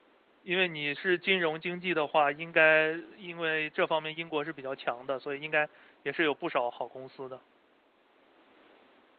因为你是金融经济的话，应该因为这方面英国是比较强的，所以应该也是有不少好公司的。